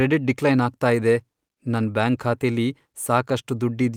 Credit decline ಆಗ್ತಾ ಇದೆ. ನನ್ ಬ್ಯಾಂಕ್ ಖಾತೆಲಿ ಸಾಕಷ್ಟ್ ದುಡ್ಡಿದ್ಯೋ